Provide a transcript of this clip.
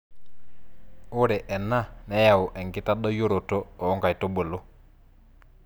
ore ena neyau enkitadoyioroto oo nkaitubulu